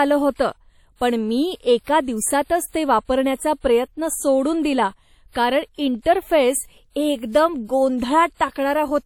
आलं होतं पण मी एका दिवसातंच ते वापरण्याचा प्रयत्न सोडून दिला कारण इंटरफेस एकदम गोंधळात टाकणारा होता.